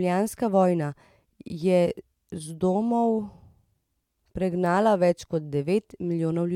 državljanska vojna je z domov pregnala več kot devet milijonov